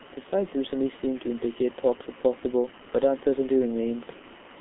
the sides recently seemed to indicate talks were possible but the uncertainty remains